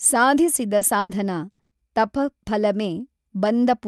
ಸಾಧಿಸಿದ ಸಾಧನ ತಪಃಫಲಮೆ ಬಂದಪುದೊ